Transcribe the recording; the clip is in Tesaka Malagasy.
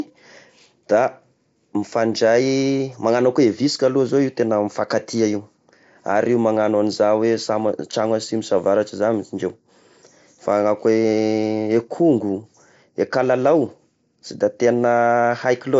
da mifandray, magnano akoa i visiky aloha zao io tegna mifankatia io, ary io magnano an'izao hoe samy ah tragno asimo sy avaratry izany indreo, fa raha ko eh akongo, i akalalao sy da tegna haiko